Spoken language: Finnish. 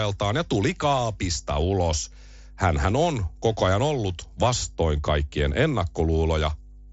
ja tuli kaapista ulos. hän on koko ajan ollut vastoin kaikkien ennakkoluuloja